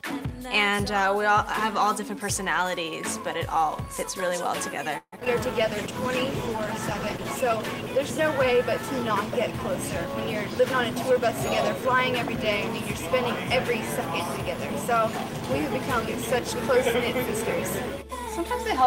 and uh, we all have all different personalities, but it all fits really well together. We are together 24-7, so there's no way but to not get closer. When you're living on a tour bus together, flying every day, and you're spending every second together. So we have become such close-knit sisters. Sometimes it